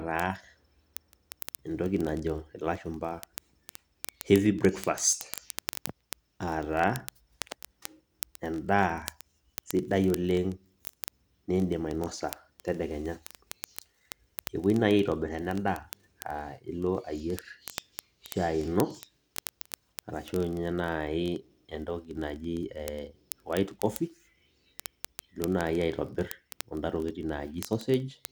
taa entoki najo ilashumpa heavy breakfast aataa endaa sidai oleng' niidim ainosa tadekenya epuoi naaji aitobir ena daa nilo ayier shaai ino araki entoki naji whitecoffee nilo naai aitobir kuna tokitin naaji sausage